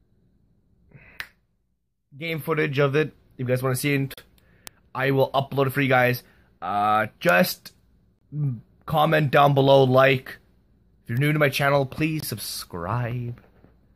game footage of it, if you guys want to see it, I will upload it for you guys. Uh, just comment down below, like. If you're new to my channel, please subscribe.